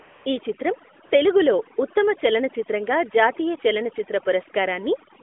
ఈ చిత్రం తెలుగులో ఉత్తమ చలనచిత్రంగా జాతీయ చలనచిత్ర పురస్కారాన్ని,